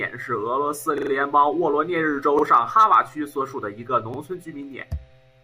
点是俄罗斯联邦沃罗涅日州上哈瓦区所属的一个农村居民点。